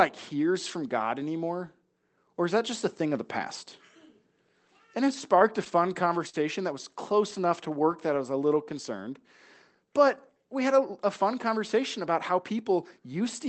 like hears from God anymore? Or is that just a thing of the past? And it sparked a fun conversation that was close enough to work that I was a little concerned. But we had a, a, fun conversation about how people used to